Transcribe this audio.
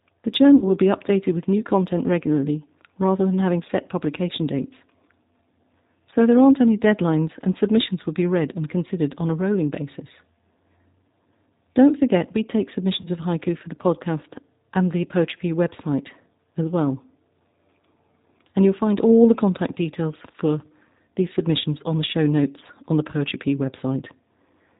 The journal will be updated with new content regularly, rather than having set publication dates. So there aren't any deadlines, and submissions will be read and considered on a rolling basis. Don't forget, we take submissions of haiku for the podcast and the Poetry website as well. And you'll find all the contact details for these submissions on the show notes on the Poetry website.